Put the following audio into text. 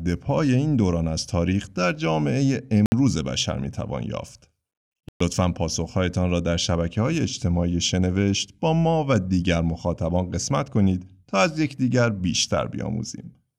پای این دوران از تاریخ در جامعه امروز بشر توان یافت؟ لطفا پاسخهایتان را در شبکه های اجتماعی شنوشت با ما و دیگر مخاطبان قسمت کنید تا از یکدیگر بیشتر بیاموزیم.